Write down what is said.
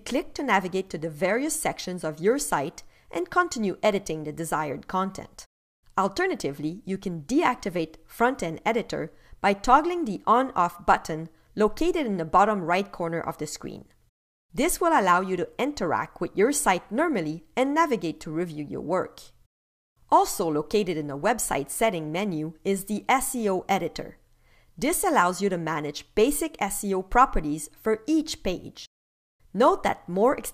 click to navigate to the various sections of your site and continue editing the desired content. Alternatively, you can deactivate Front-End Editor by toggling the On-Off button located in the bottom right corner of the screen. This will allow you to interact with your site normally and navigate to review your work. Also located in the website setting menu is the SEO editor. This allows you to manage basic SEO properties for each page. Note that more